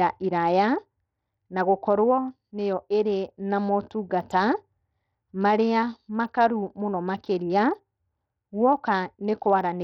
iraya na gũkorwo nĩyo ĩrĩ na motungata marĩa makaru mũno makĩria. Guoka nĩ kwaranĩria